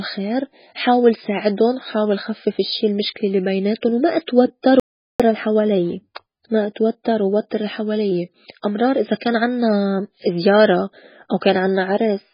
خير، حاول ساعدُن حاول خفّف الشّي المشكلة لّي بيناتُن، وما- أتوتّر- وتّر- الحواليّة- ما أتوتّر وتّر الحواليّة، أمرار إذا كان عنّا زيارة، أو كان عنّا عرس،